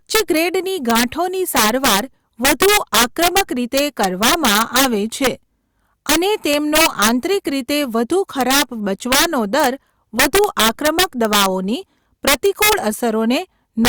ઉચ્ચ ગ્રેડની ગાંઠોની સારવાર વધુ આક્રમક રીતે કરવામાં આવે છે, અને તેમનો આંતરિક રીતે વધુ ખરાબ બચવાનો દર વધુ આક્રમક દવાઓની પ્રતિકૂળ અસરોને